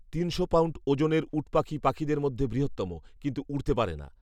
তিনশো পাউন্ড ওজনের উটপাখি পাখিদের মধ্যে বৃহত্তম; কিন্তু উড়তে পারে না